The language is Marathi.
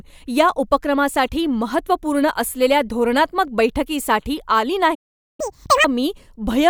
या उपक्रमासाठी महत्त्वपूर्ण असलेल्या धोरणात्मक बैठकीसाठी आली नाही तेव्हा मी